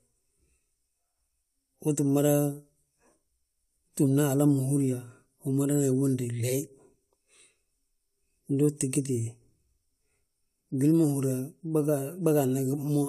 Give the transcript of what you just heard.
Uu tim mada túmna hala ma húrin yaa, wi madana wundi gleey, nduu tti giti gwili mahúri yaa bâa gaadna mo,